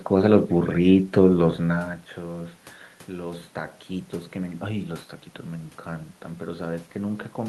cosas, los burritos, los nachos, los taquitos que me... Ay, los taquitos me encantan, pero sabes que nunca he